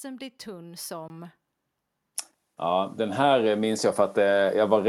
blir tunn som... Ja, den här eh, minns jag för att eh, jag var